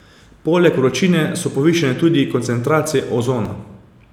Poleg vročine so povišane tudi koncentracije ozona.